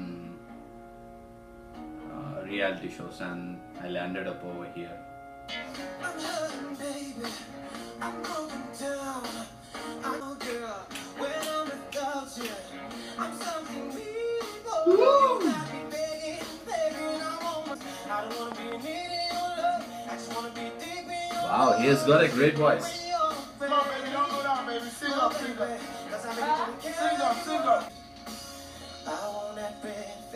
uh, reality shows, and I landed up over here. I don't wanna be needing your love. I just wanna be. Wow, he has got a great voice.